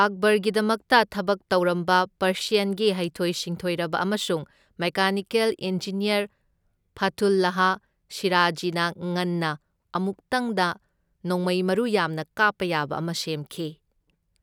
ꯑꯛꯕꯔꯒꯤꯗꯃꯛꯇ ꯊꯕꯛ ꯇꯧꯔꯝꯕ ꯄꯥꯔꯁꯤꯌꯟꯒꯤ ꯍꯩꯊꯣꯏ ꯁꯤꯡꯊꯣꯏꯔꯕ ꯑꯃꯁꯨꯡ ꯃꯦꯀꯥꯅꯤꯀꯦꯜ ꯏꯟꯖꯤꯅꯤꯌꯔ ꯐꯊꯨꯜꯂꯥꯍ ꯁꯤꯔꯥꯖꯤꯅ ꯉꯟꯅ ꯑꯃꯨꯛꯇꯪꯗ ꯅꯣꯡꯃꯩ ꯃꯔꯨ ꯌꯥꯝꯅ ꯀꯥꯞꯄ ꯌꯥꯕ ꯑꯃ ꯁꯦꯝꯈꯤ꯫